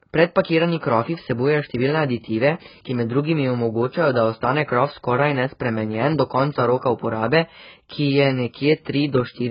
Predpakirani krofi vsebujejo številne aditive, ki med drugim omogočajo, da ostane krof skoraj nespremenjen do konca roka uporabe, ki je nekje tri do štiri